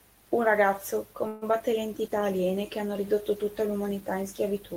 Un ragazzo combatte le entità aliene che hanno ridotto tutta l'umanita in schiavitù.